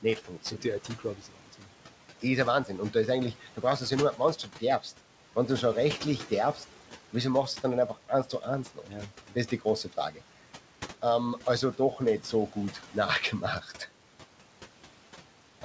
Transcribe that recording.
nicht funktionieren. Die IT-Crowd ist ein Wahnsinn. Die ist ein Wahnsinn. Und da ist eigentlich, da brauchst du es ja nur, wenn du schon darfst, wenn du schon rechtlich darfst, Wieso machst du es dann nicht einfach eins zu eins noch? Ja, ja. Das ist die große Frage. Ähm, also doch nicht so gut nachgemacht. Ich